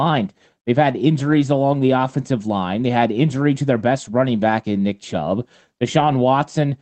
maligned. They've had injuries along the offensive line. They had injury to their best running back in Nick Chubb. Deshaun Watson